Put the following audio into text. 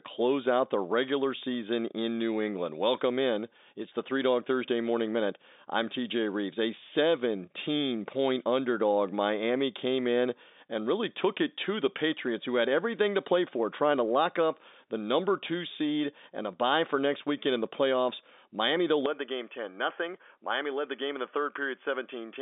close out the regular season in New England. Welcome in. It's the Three Dog Thursday Morning Minute. I'm TJ Reeves. A 17 point underdog, Miami came in and really took it to the Patriots, who had everything to play for, trying to lock up the number two seed and a bye for next weekend in the playoffs. Miami, though, led the game 10 0. Miami led the game in the third period 17